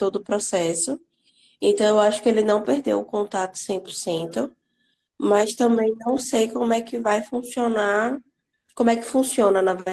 todo o processo. Então, eu acho que ele não perdeu o contato 100%. mas também não sei como é que vai funcionar, como é que funciona, na